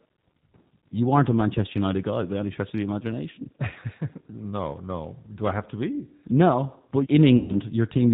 you aren't a Manchester United guy by any stretch of the imagination. no, no. Do I have to be? No, but in England, your team